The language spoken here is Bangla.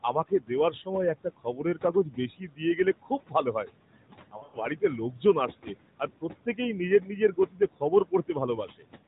আমাকে দেওয়ার সময় একটা খবরের কাগজ বেশি দিয়ে গেলে খুব ভালো হয়! আমার বাড়িতে লোকজন আসছে আর প্রত্যেকেই নিজের নিজের গতিতে খবর পড়তে ভালোবাসে।